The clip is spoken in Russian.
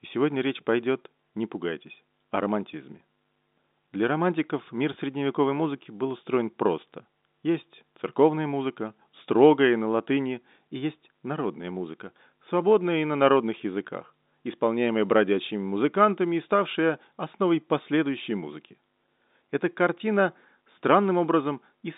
И сегодня речь пойдет, не пугайтесь, о романтизме. Для романтиков мир средневековой музыки был устроен просто. Есть церковная музыка, строгая и на латыни, и есть народная музыка, свободная и на народных языках, исполняемая бродячими музыкантами и ставшая основой последующей музыки. Эта картина странным образом и